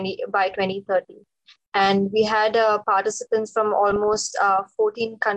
20, by 2030. And we had uh, participants from almost uh, 14